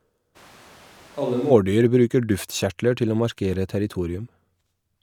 Alle mårdyr bruker duftkjertler til å markere territorium.